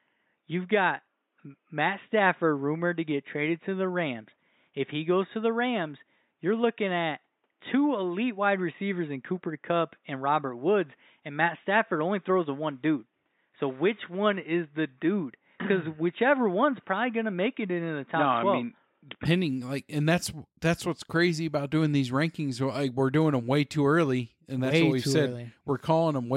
You've got Matt Stafford rumored to get traded to the Rams. If he goes to the Rams, you're looking at two elite wide receivers in Cooper Kupp and Robert Woods, and Matt Stafford only throws to one dude. So which one is the dude? Because whichever one's probably going to make it into the top no, 12. I mean, depending like and that's that's what's crazy about doing these rankings like we're doing them way too early and that's way what we said early. we're calling them way